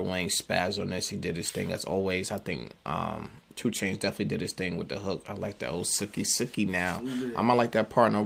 Wayne spazzed on this. He did his thing as always. I think um, Two Chainz definitely did his thing with the hook. I like that old Sookie Sookie now. i might like that part and